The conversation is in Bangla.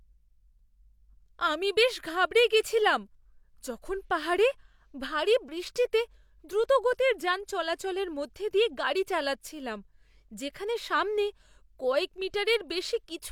আমি বেশ ঘাবড়ে গেছিলাম যখন পাহাড়ে ভারী বৃষ্টিতে দ্রুতগতির যান চলাচলের মধ্যে দিয়ে গাড়ি চালাচ্ছিলাম যেখানে সামনে কয়েক মিটারের বেশি কিছুই